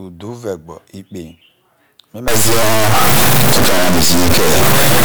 udhhue̱ gbikpei o mu ome̱ zihe ha te okenona me zihe, e keehe̱